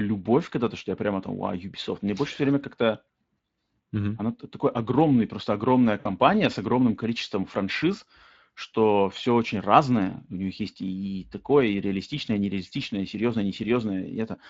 любовь когда-то, что я прямо там, вау, Ubisoft. Мне больше все время как-то... Угу. Она такой огромный, просто огромная компания с огромным количеством франшиз, что все очень разное, у них есть и, и такое, и реалистичное, и нереалистичное, и серьезное, и несерьезное, и это.